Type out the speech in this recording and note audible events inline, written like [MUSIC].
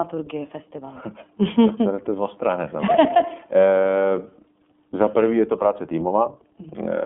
dramaturgie festivalu? [LAUGHS] tak to jdete z hned na mě. [LAUGHS] e, za prvý je to práce týmová,